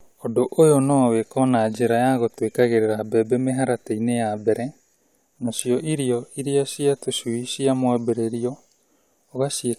Undũ ũyũ no wĩko na njĩra ya gũtwĩkagĩrĩra mbembe mĩharatĩ-inĩ ya mbere nacio irio cia tũcui cia mwambĩrĩrio ũgaciĩkagĩra